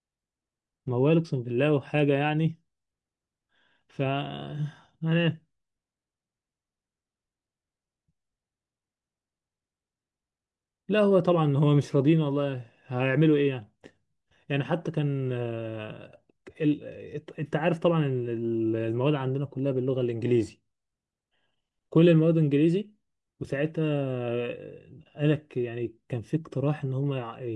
موال اقسم بالله وحاجه يعني ف أنا... لا هو طبعا هو مش راضيين والله هيعملوا ايه يعني يعني حتى كان آه، ال... انت عارف طبعا إن المواد عندنا كلها باللغه الانجليزي كل المواد انجليزي وساعتها قالك يعني كان في اقتراح ان هم يع-